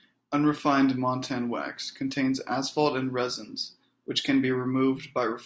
Unrefined montan wax contains asphalt and resins, which can be removed by